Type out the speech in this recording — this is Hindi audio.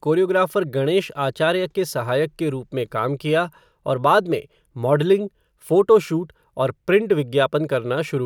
कोरियोग्राफ़र गणेश आचार्य के सहायक के रूप में काम किया और बाद में मॉडलिंग, फ़ोटो शूट और प्रिंट विज्ञापन करना शुरू